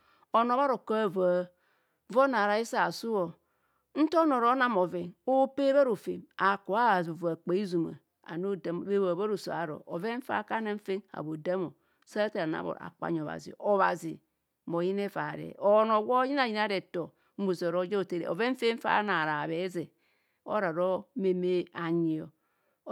onoo bharoko hava vaa onoo ara hiso asu o nta onoo ora onang bhoven ahumo akubho avovua kpaizuma bhe bhoa baaroso bhoven fa akubha ana fem ahabho damo sa athaa ani abhoro